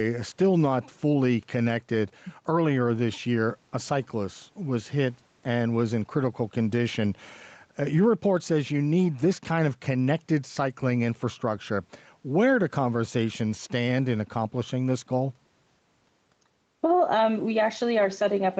is still not fully connected. Earlier this year, a cyclist was hit and was in critical condition. Uh, your report says you need this kind of connected cycling infrastructure. Where do conversations stand in accomplishing this goal? Well, um, we actually are setting up a